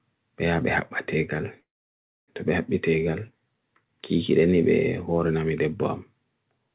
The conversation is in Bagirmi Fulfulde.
waɗi waɗtani dow hawndu maaɓe ko